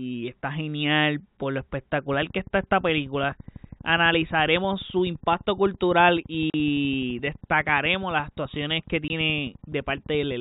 y está genial por lo espectacular que está esta película. Analizaremos su impacto cultural y destacaremos las actuaciones que tiene de parte del